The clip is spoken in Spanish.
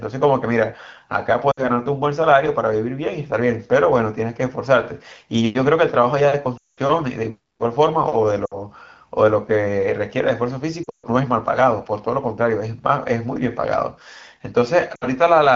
Entonces, como que mira. Acá puedes ganarte un buen salario para vivir bien y estar bien, pero bueno, tienes que esforzarte. Y yo creo que el trabajo ya de construcción, eh, de igual forma, o de lo, o de lo que requiere de esfuerzo físico, no es mal pagado, por todo lo contrario, es más, es muy bien pagado. Entonces, ahorita la, la,